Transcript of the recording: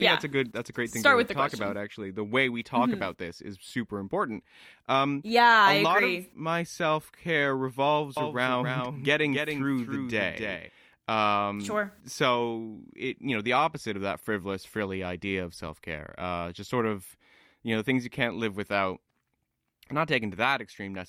yeah. that's a good, that's a great thing Start to talk about. Actually, the way we talk mm-hmm. about this is super important. Um, yeah, a lot of my self care revolves around getting through the day. Um, sure. So it, you know, the opposite of that frivolous, frilly idea of self care, uh, just sort of, you know, things you can't live without. not taken to that extreme